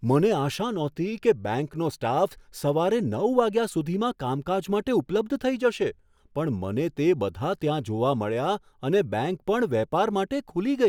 મને આશા નહોતી કે બેંકનો સ્ટાફ સવારે નવ વાગ્યા સુધીમાં કામકાજ માટે ઉપલબ્ધ થઈ જશે પણ મને તે બધા ત્યાં જોવા મળ્યા અને બેંક પણ વેપાર માટે ખુલી